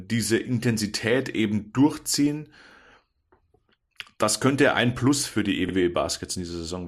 diese Intensität eben durchziehen. Das könnte ein Plus für die EWE e Baskets in dieser Saison